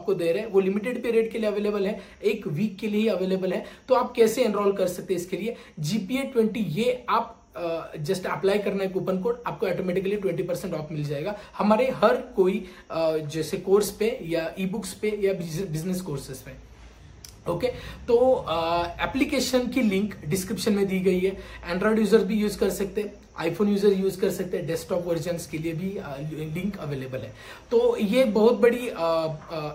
आपको दे रहे हैं वो लिमिटेड पीरियड के लिए अवेलेबल है एक वीक के लिए ही अवेलेबल है तो आप कैसे एनरोल कर सकते हैं इसके लिए जीपीए 20 ये आप जस्ट अप्लाई करना है कूपन कोड आपको ऑटोमेटिकली ट्वेंटी परसेंट ऑफ मिल जाएगा हमारे हर कोई जैसे कोर्स पे या ई बुक्स पे या बिजनेस कोर्सेज पे ओके okay, तो एप्लीकेशन की लिंक डिस्क्रिप्शन में दी गई है एंड्रॉयड यूज़र भी यूज़ कर सकते हैं आईफोन यूज़र यूज़ कर सकते हैं डेस्कटॉप वर्जन के लिए भी लिंक अवेलेबल है तो ये बहुत बड़ी आ, आ,